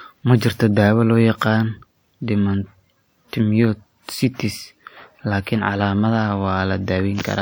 Ma jirto daawo loo yaqaan dermatomyositis, laakiin calaamadaha waa la daweyn karaa.